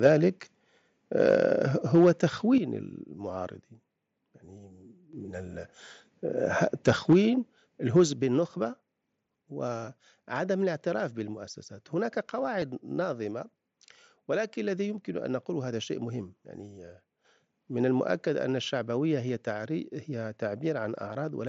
كذلك آه، هو تخوين المعارضين يعني من آه، تخوين الهز بالنخبة وعدم الاعتراف بالمؤسسات هناك قواعد ناظمة ولكن الذي يمكن أن نقول هذا شيء مهم يعني آه، من المؤكد أن الشعبوية هي, تعري هي تعبير عن أعراض